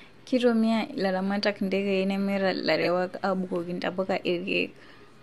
Kitumia ilaramatak ntekei nemeeta ilarewak abukoki ntapuka irkeek